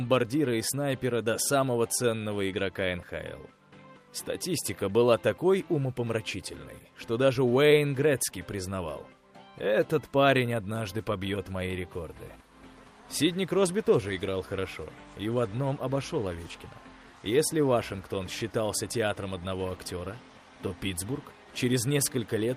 бомбардира и снайпера до самого ценного игрока НХЛ. Статистика была такой умопомрачительной, что даже Уэйн Грецки признавал. Этот парень однажды побьет мои рекорды. Сидни Кросби тоже играл хорошо, и в одном обошел Овечкина. Если Вашингтон считался театром одного актера, то Питтсбург через несколько лет